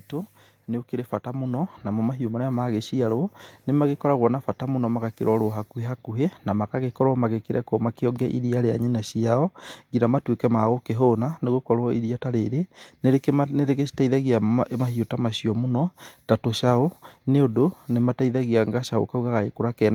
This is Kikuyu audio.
maitũ nĩ ũkĩrĩ bata mũno, namo mahiũ marĩa magĩciarwo nĩmagĩkoragwo na bata mũno magakĩrorwo hakuhĩ hakuhĩ, magagĩkorwo makĩrekwo makĩonge iria rĩa nyina ciao, ngĩnya magĩtuĩke ma gũkĩhũna, nĩgũkorwo iria ta rĩrĩ nĩrĩgĩciteithagia mahiũ ta macio mũno, ta tũcaũ nĩũndũ nĩmateithagia gacaũ kau gagagĩkũra kena